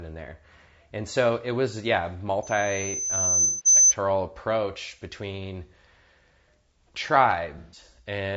in there and so it was, yeah, multi um, sectoral approach between tribes and